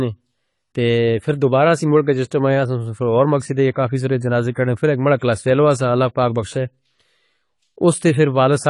نے۔ پھر دوبارہ اسی موڑ کے جس ٹیم آیا ساں، پھر اور مقصد ہے کہ کافی سارے جنازے کرنے، پھر ایک مرہ کلاس فیلوہ سا، اللہ پاک بخشے، اس تے پھر والد